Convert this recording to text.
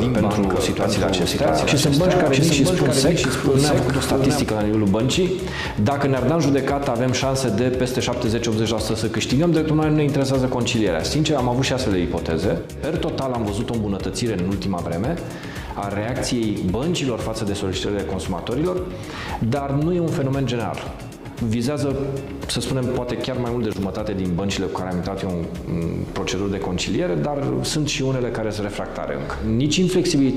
din bancă pentru situațiile acestea și sunt bănci care vin și spun sec, noi am făcut o statistică la nivelul băncii, dacă ne-ar da în judecată avem șanse de peste 70-80% să câștigăm, drept urmare ne interesează concilierea. Sincer, am avut și astfel de ipoteze. Per total am văzut o îmbunătățire în ultima vreme a reacției băncilor față de solicitările consumatorilor, dar nu e un fenomen general vizează, să spunem, poate chiar mai mult de jumătate din băncile cu care am intrat eu în proceduri de conciliere, dar sunt și unele care sunt refractare încă. Nici inflexibilitatea